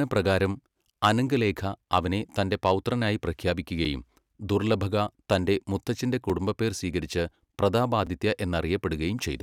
പ്രകാരം, അനംഗലേഖാ അവനെ തന്റെ പൗത്രനായി പ്രഖ്യാപിക്കുകയും ദുർലഭക തന്റെ മുത്തച്ഛന്റെ കുടുംബപ്പേർ സ്വീകരിച്ച് പ്രതാപാദിത്യ എന്നറിയപ്പെടുകയും ചെയ്തു.